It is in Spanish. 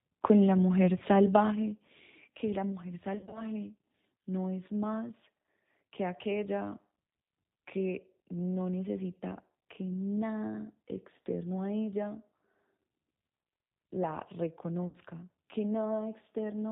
con la mujer salvaje, que la mujer salvaje no es más que aquella que no necesita que nada externo a ella la reconozca, que nada externo